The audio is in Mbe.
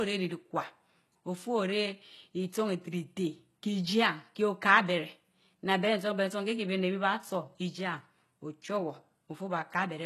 oreh kitawa, Of ue Oreh ishan rite- rite ijien ko bha abérén. Una bemi ke bi ruun anes biba tso isaan Jien, Ochower ofere oba ka abere